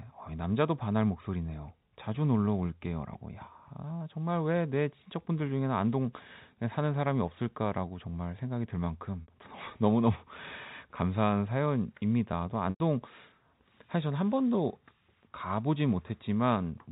남자도 반할 목소리네요. 자주 놀러 올게요라고. 야, 정말 왜 내 친척분들 중에는 안동 사는 사람이 없을까라고 정말 생각이 들 만큼 너무너무 감사한 사연입니다. 또 안동 사실 저는 한 번도 가보진 못했지만